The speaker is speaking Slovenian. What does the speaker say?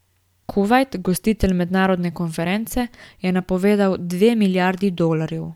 Kuvajt, gostitelj mednarodne konference, je napovedal dve milijardi dolarjev.